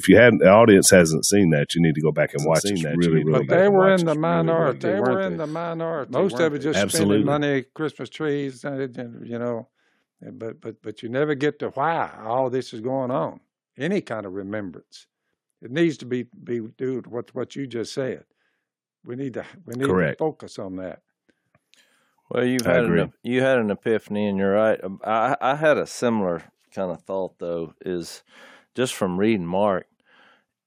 you hadn't, the audience hasn't seen that, you need to go back and watch. It's really, really. But good. they were in the minority, weren't they? Most of it just Absolutely. spending money, Christmas trees, uh, you know. But but but you never get to why all this is going on. Any kind of remembrance, it needs to be be dude. What what you just said. We need to we need Correct. to focus on that. Well, you've had an, you had an epiphany, and you're right. I, I had a similar kind of thought though is just from reading Mark.